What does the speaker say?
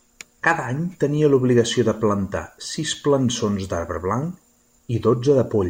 Cada any tenia l’obligació de plantar sis plançons d’arbre blanc i dotze de poll.